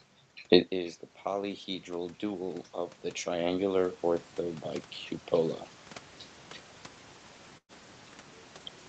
It is the polyhedral dual of the triangular orthobicupola.